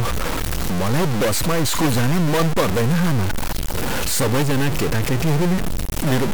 मलाई बसमा स्कुल जान मन पर्दैन, आमा। सबैजना केटाकेटीहरूले मेरो